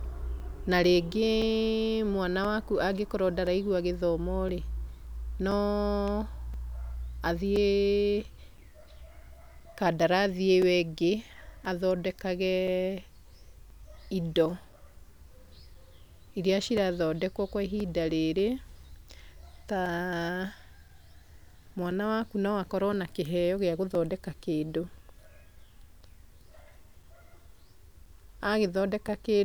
na rĩngĩ mwana waku angĩkorwo ndaraigua gĩthomo rĩ no athiĩ kadarathi ĩyo ĩngĩ athondekage indo iria cirathondekwa kwa ihinda rĩrĩ ta mwana waku nowakorwe na kĩheo wa gũthondeka kĩndú agĩthondeka kĩndũ